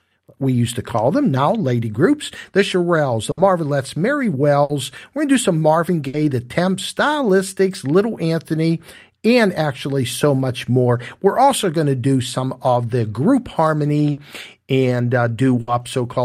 we used to call them, now lady groups, the Shirelles, the Marvelettes, Mary Wells. We're going to do some Marvin Gaye, The Temps, Stylistics, Little Anthony, and actually so much more. We're also going to do some of the group harmony and uh, doo wop, so called